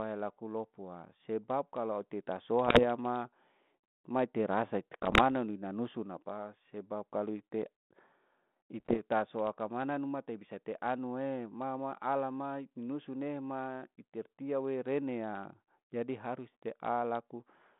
laku loko wa sebab kalu tita sohaya ma matei rasa kamanui ina nusu napa sebab kalu ite iteta soa kamanu tai bisa te anu'ee mama ala mai inusu ne me iter tia we rene aa jadi harus tea laku